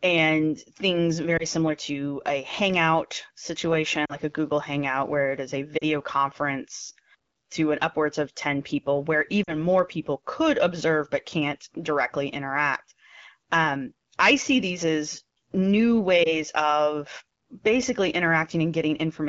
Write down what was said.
and things very similar to a Hangout situation, like a Google Hangout, where it is a video conference to an upwards of 10 people, where even more people could observe but can't directly interact. Um, I see these as new ways of basically interacting and getting information